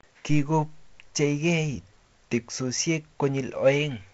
Kikopcheikei teksosiek koyil aeng